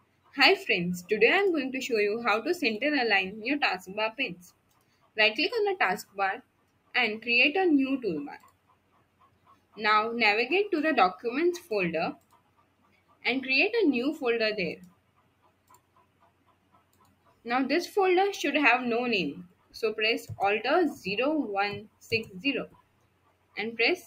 Hi friends, today I am going to show you how to center align your taskbar pins. Right click on the taskbar and create a new toolbar. Now navigate to the documents folder and create a new folder there. Now this folder should have no name. So press Alt 0160 and press